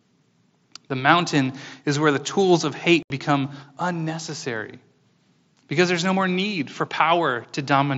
The mountain is where the tools of hate become unnecessary because there's no more need for power to dominate.